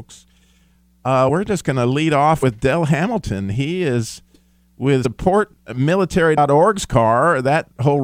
folks. Uh, we're just going to lead off with Dell Hamilton. He is with supportmilitary.org's car, that whole